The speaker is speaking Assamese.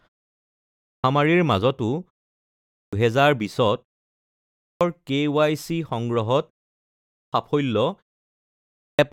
মহামাৰীৰ মাজতো ২০২০ত কেওৱাইচি সংগ্ৰহত সাফল্য ইপিএপঅৰ